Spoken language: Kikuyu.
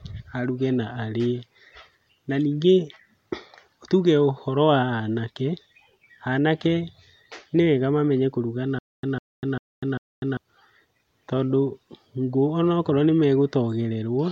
aruge na arĩe. Na ningĩ tuge ũhoro wa anake, anake nĩwega mamenye kũruga na tondũ, ngũ onakorwo nĩmegũtogererwo